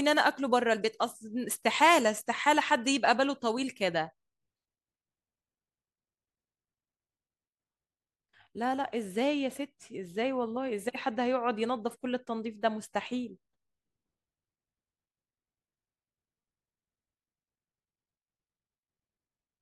ان انا اكله بره البيت اصلا استحالة استحالة حد يبقى باله طويل كده لا لا ازاي يا ستي ازاي والله ازاي حد هيقعد ينظف كل التنظيف ده مستحيل